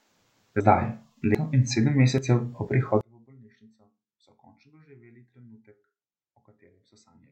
Zdaj, leto in sedem mesecev po prihodu v bolnišnico, so končno doživeli trenutek, o katerem so sanjali.